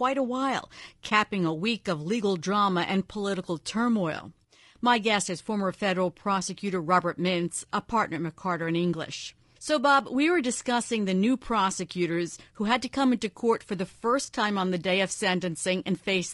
a while, capping a week of legal drama and political turmoil. My guest is former federal prosecutor Robert Mintz, a partner at McCarter and English. So, Bob, we were discussing the new prosecutors who had to come into court for the first time on the day of sentencing and face